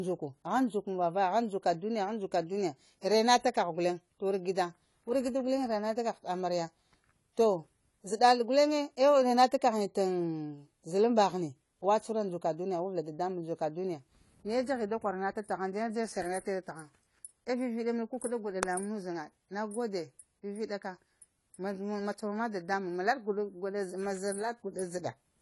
ndzuku? Ghan ndzok muŋ-va-vaya? Ghan ndzuka duniya? Ghan ndzuka duniya rena ta kagh guleŋ t'wargida gha, wargida guleŋ rena ta kagh t'amarya. To zəɗal guleŋe eh rena ta kaghiŋ t'ŋ zəɗa laŋ mba ghiŋi awa cuhura nduka duniya awa vəla dada muŋ ndzuka duniya. Naye dzgha yiŋ da kwarana te taghaŋ dzahe-dzaha yiŋ shirya tina tahay, eh viviɗa yiŋ məna eh kukəda gwaɗa la muŋa ɗa uzan na gode, vivida ka ma cuhura ma dadamuŋ ma laɗ gwaɗa zəɗa.